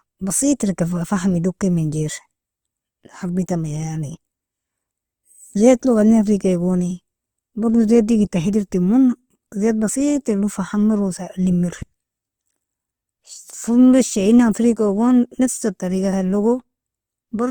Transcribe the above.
basit terika fa faham idoker manjer kharbitmia, yani zetlog adlina firgikegoni bardo zet degid hedertemo zet basit trilog fa hamerosa lemer, fornil shieen firgikegoni nafs altarigalogo bardo